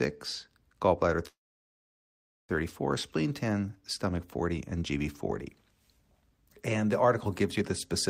36, gallbladder 34, spleen 10, stomach 40, and GB 40. And the article gives you the specifics